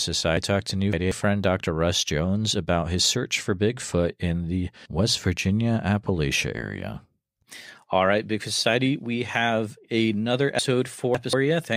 Society, I talked to new friend Dr. Russ Jones about his search for Bigfoot in the West Virginia Appalachia area. All right, Big Society, we have another episode for you. Thanks